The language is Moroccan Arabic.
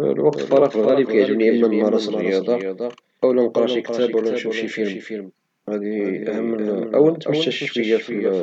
في وقت الفراغ في الغالب كيعجبني نمارس لرياضة أو نقرا شي كتاب أو نشةف شي فيلم، وهادي أهم ما - أو نتمشى شوية في